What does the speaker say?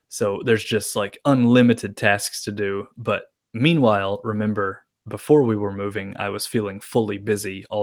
So there's just like unlimited tasks to do. But meanwhile, remember before we were moving, I was feeling fully busy all